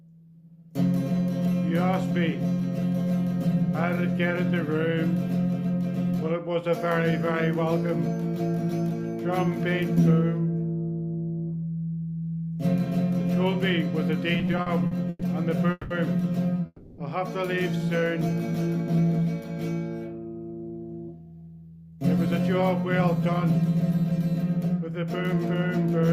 You asked me, I did get into room, well, it was a very, very welcome drum beat boom. It told me with the day job and the boom, I'll have to leave soon. It was a job well done with the boom, boom,